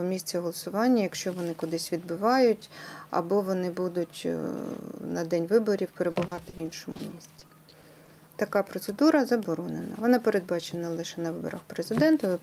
місця голосування, якщо вони кудись відбивають, або вони будуть е, на день виборів перебувати в іншому місці. Така процедура заборонена. Вона передбачена лише на виборах президента,